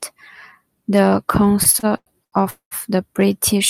the consort of the British